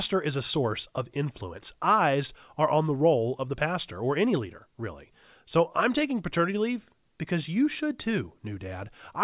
is a source of influence. Eyes are on the role of the pastor or any leader, really. So I'm taking paternity leave because you should too, new dad. I